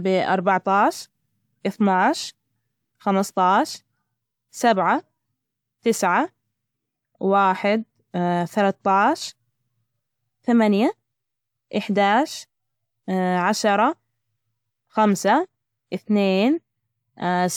ب اربعة عشر، اثنى عشر، خمسة عشر، سبعة، تسعة، واحد ، ثلاثة عشر، ثمانية، احدى عشر، عشرة، خمسة، اثنين،